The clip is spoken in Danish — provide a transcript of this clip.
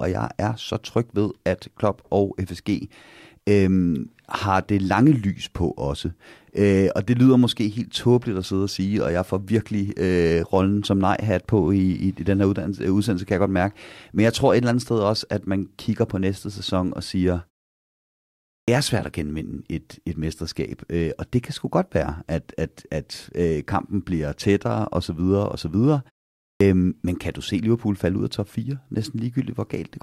og jeg er så tryg ved, at Klopp og FSG øh, har det lange lys på også. Øh, og det lyder måske helt tåbeligt at sidde og sige, og jeg får virkelig øh, rollen som nej-hat på i, i, i den her uddannelse, øh, udsendelse, kan jeg godt mærke. Men jeg tror et eller andet sted også, at man kigger på næste sæson og siger, det er svært at genvinde et, et mesterskab, øh, og det kan sgu godt være, at, at, at øh, kampen bliver tættere osv. osv. Øhm, men kan du se Liverpool falde ud af top 4, næsten ligegyldigt hvor galt det